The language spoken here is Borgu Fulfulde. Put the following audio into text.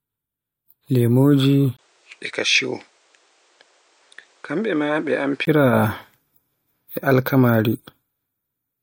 lemoje, e kashiwji. Kambe ma be amfira e alkamaari,